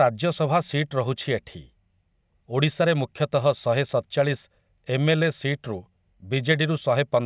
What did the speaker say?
ରାଜ୍ୟ ସଭା ସିଟ୍‌ ରହୁଛି ଏଠି । ଓଡ଼ିଶାରେ ମୁଖ୍ୟତଃ ଶହେ ସତଚାଳିଶ ଏମ୍‌.ଏଲ୍‌.ଏ. ସିଟ୍‌ରୁ ବିଜେଡ଼ିରୁ ଶହେ